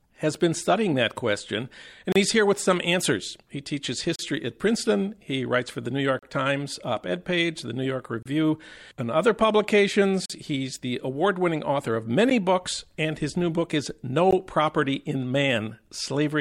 has been studying that question, and he's here with some answers. He teaches history at Princeton. He writes for the New York Times op ed page, the New York Review, and other publications. He's the award winning author of many books, and his new book is No Property in Man Slavery